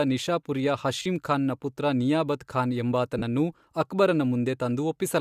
ನಿಷಾಪುರಿಯ ಹಶೀಂ ಖಾನ್ ನ ಪುತ್ರ ನಿಯಾಬತ್ ಖಾನ್ ಎಂಬಾತನನ್ನು ಅಕ್ಬರನ ಮುಂದೆ ತಂದು